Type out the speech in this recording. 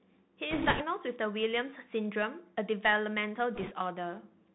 he is diagnosed with the Williams Syndrome a developmental disorder